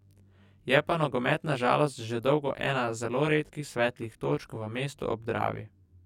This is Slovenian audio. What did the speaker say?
Je pa nogomet na žalost že dolgo ena zelo redkih svetlih točk v mestu ob Dravi.